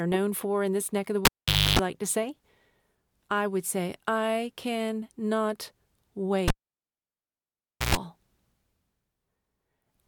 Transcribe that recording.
are known for in this neck of the like to say. I would say, I can not wait fall.